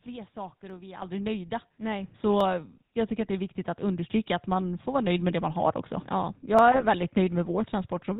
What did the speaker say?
fler saker och vi är aldrig nöjda. Nej. Så jag tycker att det är viktigt att understryka att man får vara nöjd med det man har också. Ja, jag är väldigt nöjd med vår transport som